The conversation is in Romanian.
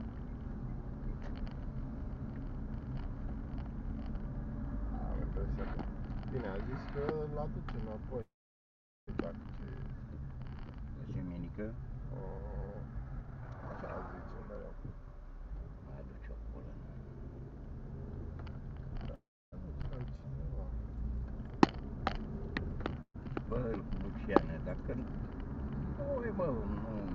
Bine, a zis că îl aduce înapoi dacă trece. geminică? O, așa a zice mereu. Mai aduce o colă. Dar nu spuneam cineva. Bă, Luciane, dacă nu... Oi, bă, nu